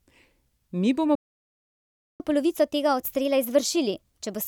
Mi bomo polovico tega odstrela izvršili, če bo